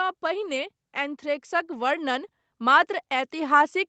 पहिने, एन्थ्रेक्सक वर्णन, मात्र ऐतिहासिक